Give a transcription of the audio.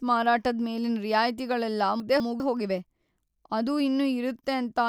ಮಾರಾಟದ್ ಮೇಲಿನ್ ರಿಯಾಯಿತಿಗಳೆಲ್ಲ ಮುಗ್ದೇಹೋಗಿವೆ, ಅದು ಇನ್ನು ಇರುತ್ತೆ ಅಂತ